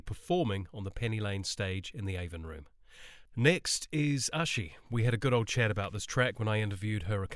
performing on the Penny Lane stage in the Avon Room. Next is Ushi. We had a good old chat about this track when I interviewed her a